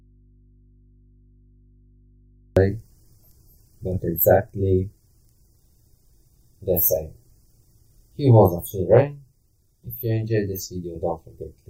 play, but exactly the it. He was Flyraine. If you enjoyed this video, don't forget to